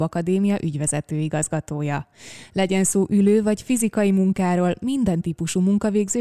Akadémia ügyvezető igazgatója. Legyen szó ülő vagy fizikai munkáról, minden típusú munkavégzés